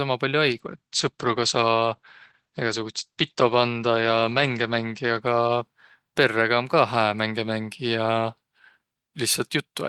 sama pall'o aigo. Et sõpruga saa egäsugutsit pito pandaq ja mänge mängiq, aga perrega om ka hää mänge mängiq ja lihtsält juttu